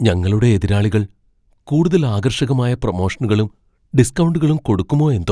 ഞങ്ങളുടെ എതിരാളികൾ കൂടുതൽ ആകർഷകമായ പ്രമോഷനുകളും, ഡിസ്കൗണ്ടുകളും കൊടുക്കുമോ എന്തോ!